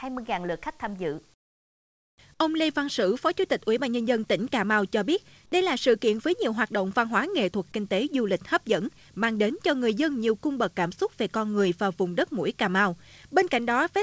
20.000 lượt khách tham dự. Ông Lê Văn Sử, Phó Chủ tịch Ủy ban Nhân dân tỉnh Cà Mau cho biết, đây là sự kiện với nhiều hoạt động văn hóa nghệ thuật kinh tế du lịch hấp dẫn, mang đến cho người dân nhiều cung bậc cảm xúc về con người và vùng đất mũi Cà Mau. Bên cạnh đó,